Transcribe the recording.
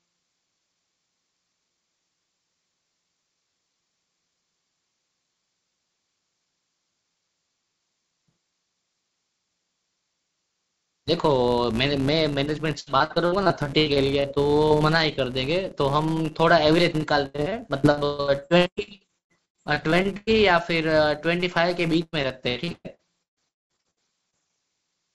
देखो मैंने मैं मैनेजमेंट से बात करूंगा ना थर्टी के लिए तो वो मना ही कर देंगे तो हम थोड़ा एवरेज निकालते हैं मतलब ट्वेंटी ट्वेंटी या फिर ट्वेंटी फाइव के बीच में रखते हैं ठीक है